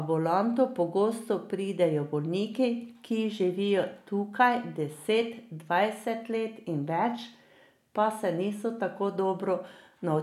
ambulanto pogosto pridejo bolniki, ki živijo tukaj deset, dvajset let in več, pa se niso tako dobro